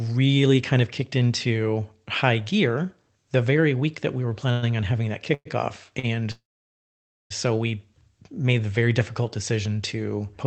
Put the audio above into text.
really kind of kicked into high gear the very week that we were planning on having that kickoff, and so we made the very difficult decision to